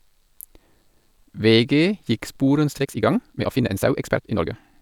VG gikk sporenstreks i gang med å finne en sauekspert i Norge.